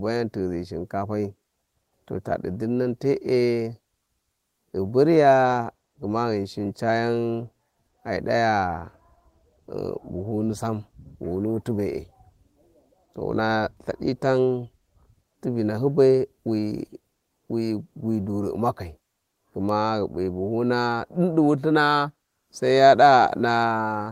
baya ghitighizi shinka pai to tadi dinnan te'e ghi buriya gma ghinshin cayan ai t'aya buhuni sam buhuni wufi be`e to wuna Ithadi tan ti vinahyi be wi wi wi ghi gwan duri u' makai gma p'i bunu ma din di wulthing sai ya da na